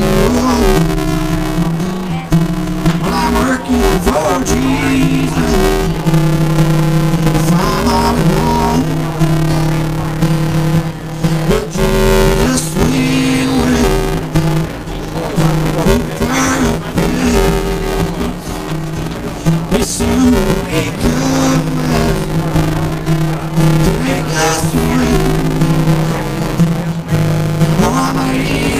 below. Well, I'm working for Jesus, to find my way home. But Jesus went away to the His son will become mine best way. Oh, I am